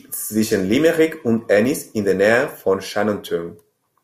zwischen Limerick und Ennis in der Nähe von Shannon Town.